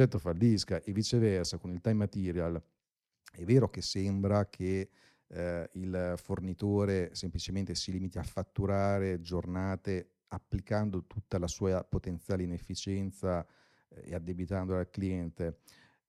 fallisca e viceversa con il time material è vero che sembra che eh, il fornitore semplicemente si limiti a fatturare giornate applicando tutta la sua potenziale inefficienza eh, e addebitandola al cliente,